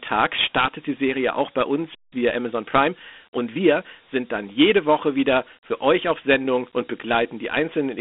startet die Serie auch bei uns via Amazon Prime. Und wir sind dann jede Woche wieder für euch auf Sendung und begleiten die einzelnen